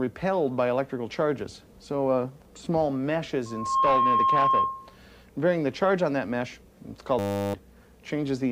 repelled by electrical charges. So a uh, small mesh is installed near the cathode. Varying the charge on that mesh, it's called changes the